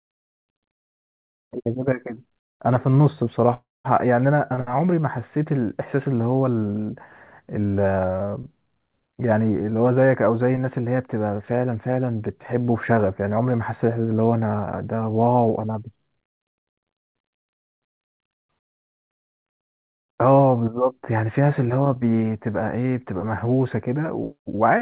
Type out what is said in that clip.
انت كده كده انا في النص بصراحة يعني انا انا عمري ما حسيت الاحساس اللي هو ال... ال... يعني اللي هو زيك او زي الناس اللي هي بتبقى فعلا فعلا بتحبه بشغف يعني عمري ما حسيت اللي هو انا ده واو انا اه بالظبط يعني في ناس اللي هو بتبقى ايه بتبقى مهووسه كده و- وعادي